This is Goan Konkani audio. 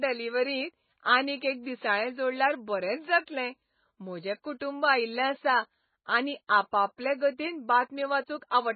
डिलिव्हरींत आनीक एक दिसाळें जोडल्यार बरेंच जातलें! म्हजें कुटूंब आयिल्लें आसा, आनी आपआपले गतीन बातम्यो वाचूंक